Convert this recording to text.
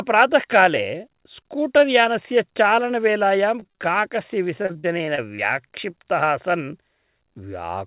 प्रातःकाले स्कूटर्यानस्य चालनवेलायां काकस्य विसर्जनेन व्याक्षिप्तः सन्